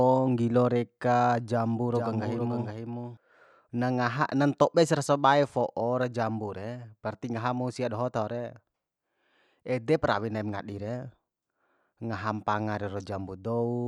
nggilo reka jambu rau ka nggahi mu na ngaha na ntobe sar sabae fo'o ra jambu re berarti ngaha mu sia doho taho re edep rawin aim ngadi re ngaha mpanga rero jambu dou